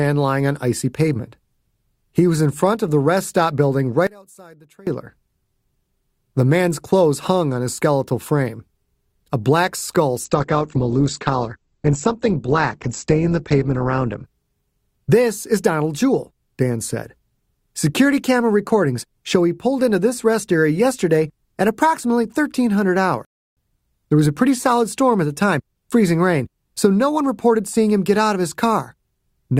man lying on icy pavement. He was in front of the rest stop building right outside the trailer. The man's clothes hung on his skeletal frame. A black skull stuck out from a loose collar, and something black had stained the pavement around him. This is Donald Jewell, Dan said. Security camera recordings show he pulled into this rest area yesterday at approximately 1300 hours. There was a pretty solid storm at the time, freezing rain, so no one reported seeing him get out of his car.